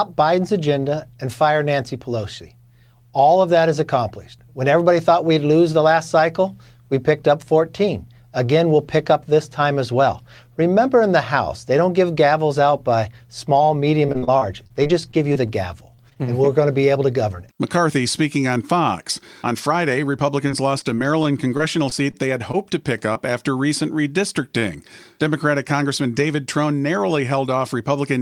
Biden's agenda, and fire Nancy Pelosi. All of that is accomplished. When everybody thought we'd lose the last cycle, we picked up 14. Again, we'll pick up this time as well. Remember in the House, they don't give gavels out by small, medium, and large, they just give you the gavel and we're going to be able to govern it. McCarthy speaking on Fox. On Friday, Republicans lost a Maryland congressional seat they had hoped to pick up after recent redistricting. Democratic Congressman David Trone narrowly held off Republican